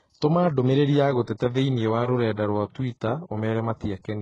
Tũma ndũmĩrĩri ya gũteta thĩinĩ wa rũrenda rũa tũita ũmeere matiakenire